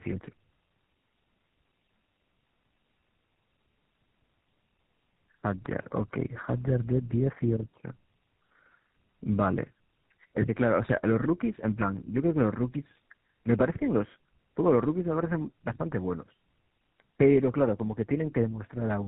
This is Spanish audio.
dieciocho Hadjar, ok, Hadjar de dieciocho Vale, es que claro, o sea, los rookies, en plan, yo creo que los rookies, me parecen los, todos los rookies me parecen bastante buenos. Pero claro, como que tienen que demostrar aún